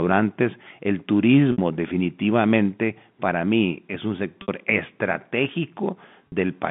el turismo definitivamente para mí es un sector estratégico del